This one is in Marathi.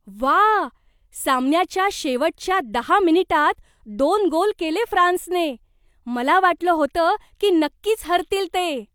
व्वा! सामन्याच्या शेवटच्या दहा मिनिटांत दोन गोल केले फ्रान्सने! मला वाटलं होतं की नक्कीच हरतील ते.